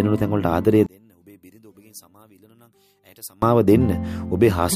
දෙනු තැන්ගලට ආදරය දෙන්න ඔබේ බිරිඳ ඔබගින් සමාව ඉල්ලන නම් ඇයට සමාව දෙන්න ඔබේ හස්